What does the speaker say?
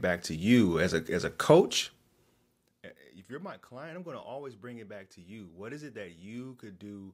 back to you as a as a coach. If you're my client, I'm gonna always bring it back to you. What is it that you could do